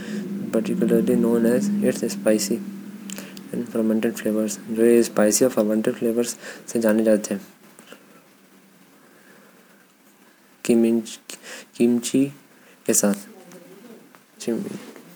मन ज्यादा खाथे।